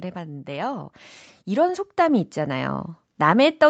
해봤는데요. 이런 속담이 있잖아요. 남의